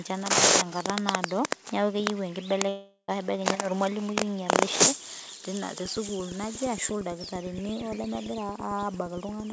ninche enatoki tenkata naado, neeku keyieu enkibelekenyata ebaiki naa ormalimui oinyalishe tesukuul naje, ashu ildakitarini lemegira abak iltung'anak